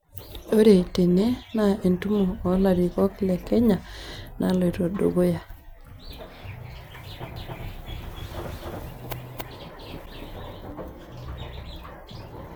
Ore tene naa entumo olarikok lekenya naloito dukuya